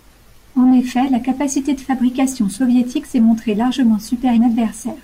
En effet, la capacité de fabrication soviétique s'est montrée largement supérieure adversaire.